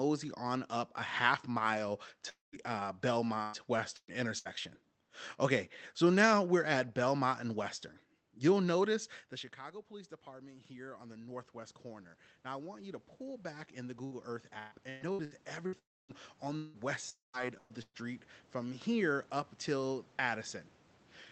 mosey on up a half mile to uh, Belmont Western intersection. Okay, so now we're at Belmont and Western. You'll notice the Chicago Police Department here on the northwest corner. Now, I want you to pull back in the Google Earth app and notice everything on west side of the street from here up till Addison.